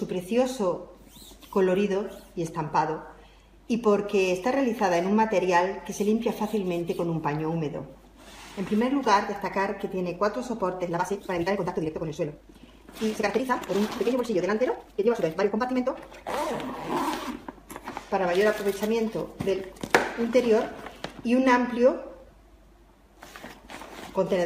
precioso colorido y estampado y porque está realizada en un material que se limpia fácilmente con un paño húmedo. En primer lugar, destacar que tiene cuatro soportes en la base para evitar el contacto directo con el suelo y se caracteriza por un pequeño bolsillo delantero que lleva a su vez varios compartimentos para mayor aprovechamiento del interior y un amplio contenedor